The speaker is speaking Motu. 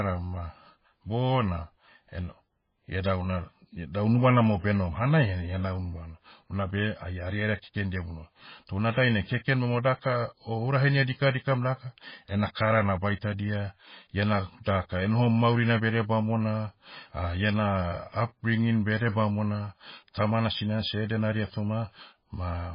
ma, bona, eno- iada una, da unubana mo benohom. Hanaihanai iana unubana. Unabe, hai ariara kekendia buno. Toh una dainai keken momo daka, o ourahenia dikadikam daka, ena kara na baitadia. Iana, daka enohom maurina bedebamona, iana, upbringing bede bamona, tamana sinana seh ede enaria toma, ma